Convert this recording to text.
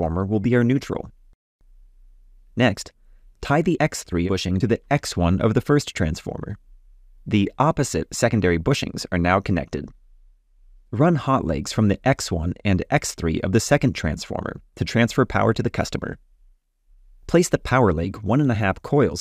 will be our neutral. Next, tie the X3 bushing to the X1 of the first transformer. The opposite secondary bushings are now connected. Run hot legs from the X1 and X3 of the second transformer to transfer power to the customer. Place the power leg one and a half coils